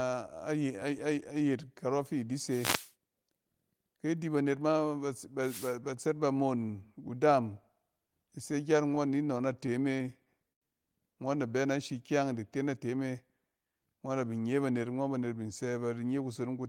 a-ay-ayɛt karↄng fi di se ke idi banet ma ba-ba tsɛt ba moon kudɛɛm, ise gyat ngↄn ni nↄ natee me. Ngↄn banet bin sɛ ban ye kusonong